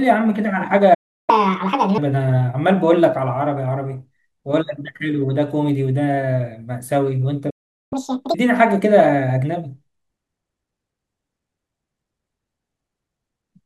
لي يا عم كده على حاجة على حاجة اجنبي انا عمال بقول لك على عربي عربي واقول لك ده حلو وده كوميدي وده مأساوي وانت مش بتديني حاجة كده اجنبي